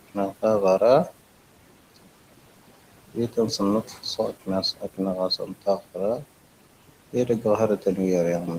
ⴻⵔⴻ ⵜⴰⴳⴰⵏⴰ ⵜⴰⵏⵡⵉⵔⴰⵡⴰⵔⵉ